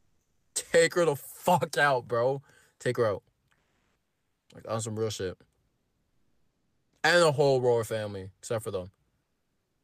take her the fuck out, bro. Take her out. Like on some real shit. And the whole Royal family, except for them.